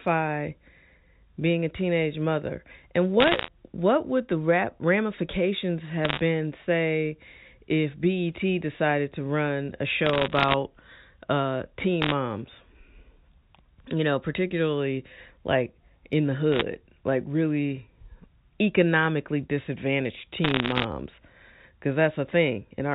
glorify being a teenage mother and what what would the rap ramifications have been say if BET decided to run a show about uh, teen moms you know particularly like in the hood like really economically disadvantaged teen moms because that's a thing in our